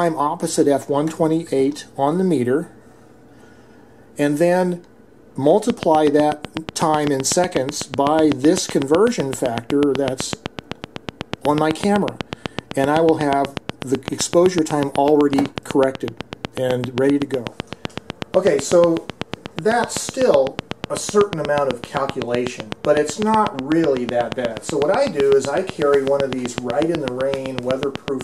opposite F128 on the meter, and then multiply that time in seconds by this conversion factor that's on my camera. And I will have the exposure time already corrected and ready to go. Okay, so that's still a certain amount of calculation, but it's not really that bad. So what I do is I carry one of these Rite in the Rain weatherproof